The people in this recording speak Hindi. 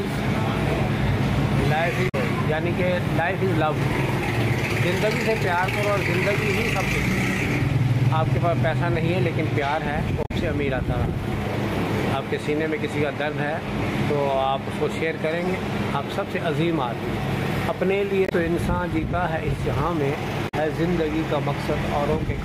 इज़ लाइफ दो यानी कि लाइफ इज़ लव ज़िंदगी से प्यार करो और ज़िंदगी ही सब आपके पास पैसा नहीं है लेकिन प्यार है तो सबसे अमीर आता है आपके सीने में किसी का दर्द है तो आप उसको शेयर करेंगे आप सबसे अजीम आदमी अपने लिए तो इंसान जीता है इस जहाँ में है ज़िंदगी का मकसद औरों के